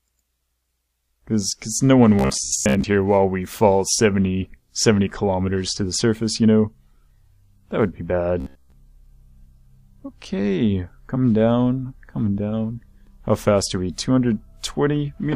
Because no one wants to stand here while we fall 70 70 kilometers to the surface, you know. That would be bad. Okay, coming down, coming down. How fast are we? 220 meters